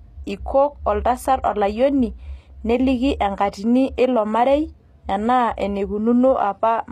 eikok oltasat olayioni, neliki enkatini eilo marei enaa eneikununo apa